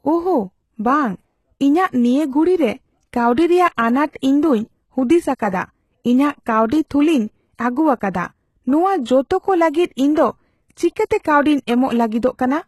ᱳᱦ ᱵᱟᱝ ! ᱤᱧᱟᱜ ᱱᱤᱭᱟᱹ ᱜᱷᱩᱲᱤᱨᱮ ᱠᱟᱹᱣᱰᱤ ᱨᱮᱭᱟᱜ ᱟᱱᱟᱴ, ᱤᱧ ᱫᱚᱧ ᱦᱩᱫᱤᱥ ᱟᱠᱟᱫᱟ ᱤᱧᱟᱜ ᱠᱟᱹᱣᱰᱤ ᱛᱷᱩᱞᱤᱧ ᱟᱹᱜᱩᱣᱟᱠᱟᱫᱟ ᱾ ᱱᱚᱣᱟ ᱡᱚᱛᱚ ᱠᱚ ᱞᱟᱹᱜᱤᱫ ᱤᱧ ᱫᱚ ᱪᱮᱠᱟᱛᱮ ᱠᱟᱹᱣᱰᱤᱧ ᱮᱢᱚᱜ ᱞᱟᱹᱜᱤᱫᱚᱜ ᱠᱟᱱᱟ